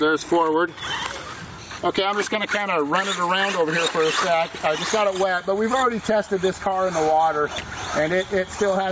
there's forward. Okay, I'm just going to kind of run it around over here for a sec. I just got it wet, but we've already tested this car in the water, and it, it still